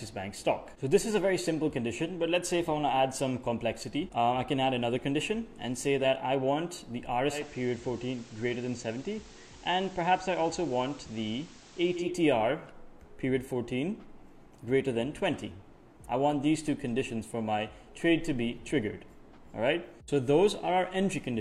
Bank stock. So this is a very simple condition, but let's say if I want to add some complexity, uh, I can add another condition and say that I want the RSI period 14 greater than 70, and perhaps I also want the ATR period 14 greater than 20. I want these two conditions for my trade to be triggered. All right. So those are our entry